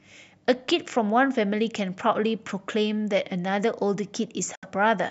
a kid from one family can proudly proclaim that another older kid is her brother